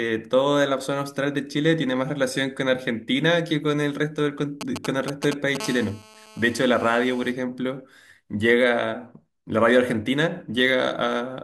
eh, toda la zona austral de Chile tiene más relación con Argentina que con el resto del, con con el resto del país chileno. De hecho, la radio, por ejemplo, llega... La radio argentina llega a,